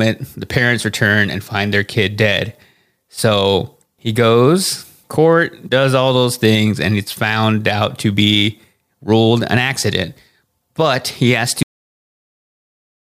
the parents return and find their kid dead. So he goes, court, does all those things, and it's found out to be ruled an accident but he has to